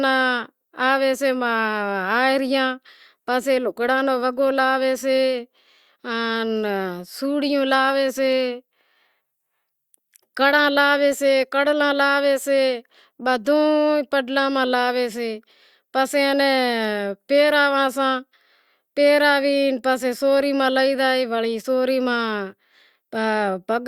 ناں آوے سے ہاہریاں پسے لگڑاں نو وگو لاوے سے آن سوڑیوں لاوے سے کڑا لاوے سے کڑ؛ لا لاوے سے بدہوں پڈڑاں ماں لاوے سے پسے امیں پہراواں ساں پہراوی پسے سوری ماں لے زائی پسے سوری میں بھگت